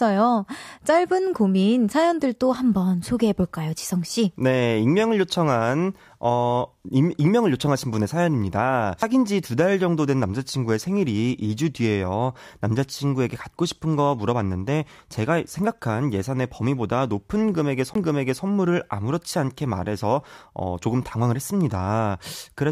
짧은 고민 사연들도 한번 소개해 볼까요, 지성 씨? 네, 익명을 요청한 어, 익명을 요청하신 분의 사연입니다. 사귄 지 두 달 정도 된 남자친구의 생일이 2주 뒤에요. 남자친구에게 갖고 싶은 거 물어봤는데 제가 생각한 예산의 범위보다 높은 금액의 선물을 아무렇지 않게 말해서 어, 조금 당황을 했습니다.